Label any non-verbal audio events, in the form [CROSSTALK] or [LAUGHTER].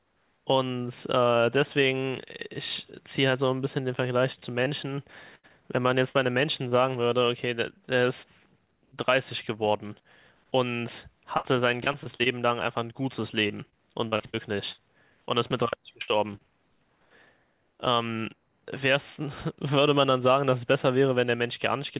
Und äh, deswegen, ich ziehe halt so ein bisschen den Vergleich zu Menschen Wenn man jetzt bei einem Menschen sagen würde, okay, der, der ist 30 geworden und hatte sein ganzes Leben lang einfach ein gutes Leben und war glücklich und ist mit 30 gestorben, ähm, wär's, [LAUGHS] würde man dann sagen, dass es besser wäre, wenn der Mensch gar nicht